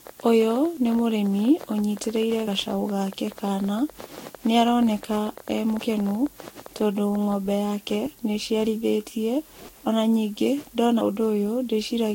Ũyũ nĩ mũrĩmi ũnyitĩrĩire gacaũ gake kana, nĩ aroneka e mũkenu, tondũ ng'ombe yake nĩ ĩciarithĩtie. Ona ningĩ ndona ũndũ ũyũ ndĩciragia